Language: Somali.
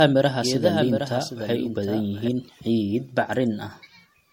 Geedaha miraha sida liinta waxay u baahan yihiin ciid bacrin ah.